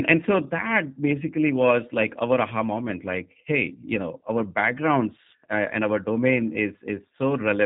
and so that basically was like our aha moment like hey you know our backgrounds uh, and our domain is is so